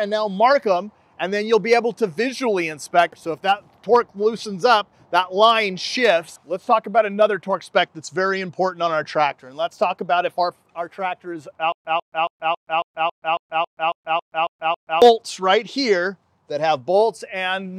and now mark them and then you'll be able to visually inspect. So if that torque loosens up, that line shifts. Let's talk about another torque spec that's very important on our tractor. And let's talk about if our, our tractor is bolts right here that have bolts and